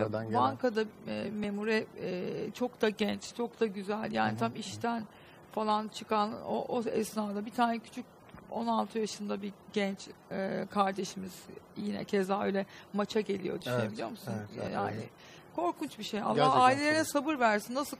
Ankara'dan e, Bankada e, memure e, çok da genç çok da güzel yani tam işten falan çıkan o, o esnada bir tane küçük 16 yaşında bir genç e, kardeşimiz yine keza öyle maça geliyor düşünebiliyor evet, musun? Evet, e, yani evet. korkunç bir şey. Allah Gerçekten ailelere korkunç. sabır versin. Nasıl